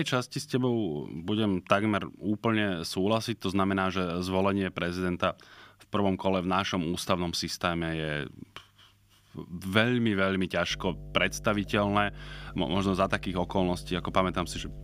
časti s tebou budem takmer úplne súhlasiť. To znamená, že zvolenie prezidenta prvom kole v našom ústavnom systéme je veľmi, veľmi ťažko predstaviteľné. Možno za takých okolností, ako pamätám si, že